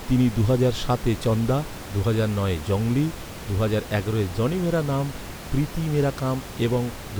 তিনি দুহাজার সাতে চন্দা, দুহাজার নয়ে জঙ্গলি, দুহাজার এগারোয় জনি মেরা নাম প্রীতি মেরা কাম এবং